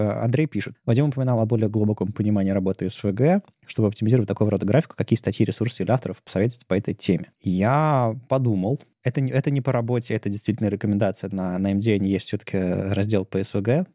Андрей пишет. Вадим упоминал о более глубоком понимании работы СВГ, чтобы оптимизировать такого рода графику, какие статьи, ресурсы или авторов посоветуют по этой теме. Я подумал. Это, это не по работе, это действительно рекомендация. На, на MDN есть все-таки э, раздел по СВГ.